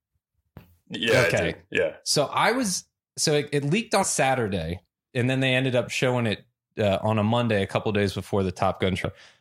Yeah. Okay. Yeah. So I was so it, it, leaked on Saturday, and then they ended up showing it uh, on a Monday, a couple days before the Top Gun trailer.